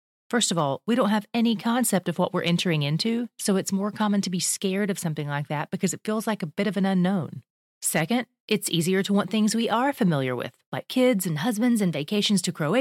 First of all, we don't have any concept of what we're entering into, so it's more common to be scared of something like that because it feels like a bit of an unknown. Second, it's easier to want things we are familiar with, like kids and husbands and vacations to